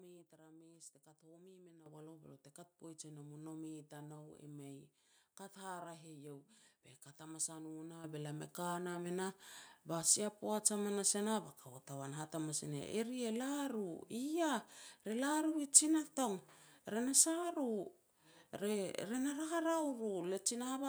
nome tara mes te kat home me nao elo bete kat poij e nom u nome tanou, e mei. Kat haraeh eiou." Be kat hamanas e nah, be lam e ka nam enah, ba sia poaj hamanas e nah, ba kaua tagoan hat hamas e ne lia. "Eri e la ru iah", "Re la ru i Jina Tong", "Ri na sa ro", "Re-re na rarao ro, le jin na